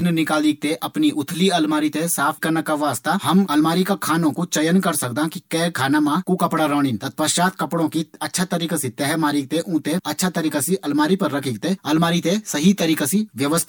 निकालिक थें अपणी उथली अलमारी थें साफ करना का वास्ता हम आलमारी का खानों कू चयन करी सकदां कि कै खाना मा कू कपड़ा रणीन? ततपश्चात कपड़ों की अच्छा तरीका से तह मारिक थें ऊँ थें अच्छा तरीका से अलमारी पर रखीक थें आलमारी थें व्यवस्थित